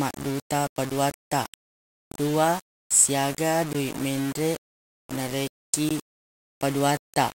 madduta paduattaq dua siaga dui menreq narekkiq paduattaq